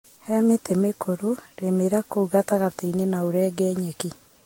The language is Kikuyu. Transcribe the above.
Hemĩtĩ mĩkũrũ rĩmĩra kũu gatagatĩini na urenge nyeki.